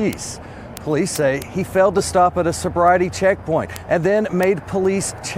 police. Police say he failed to stop at a sobriety checkpoint and then made police